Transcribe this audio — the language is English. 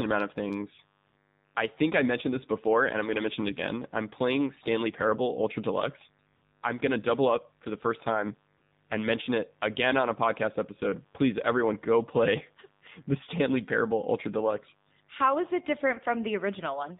amount of things I think I mentioned this before, and I'm going to mention it again. I'm playing Stanley Parable Ultra Deluxe. I'm going to double up for the first time and mention it again on a podcast episode. Please, everyone, go play the Stanley Parable Ultra Deluxe. How is it different from the original one?